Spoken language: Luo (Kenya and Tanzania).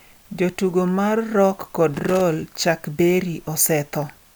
Jatugo mar rock kod roll Chuck Berry osetho